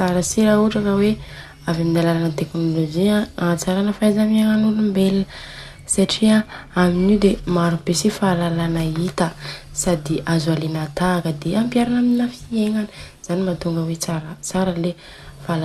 tsara si ra ohatra ka hoe avy amin'ny alalan'ny teknôlojia agnatsarana faheza- miegnan'olombelona satria amin'io de maro be si fahalalana hita sady azo alena tahaka de ampiharina amina fiegnana, zany mantonga hoe tsara tsara le fahalalana